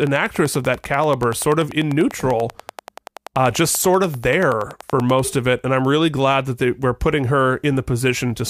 an actress of that caliber sort of in neutral uh, just sort of there for most of it and i'm really glad that they were putting her in the position to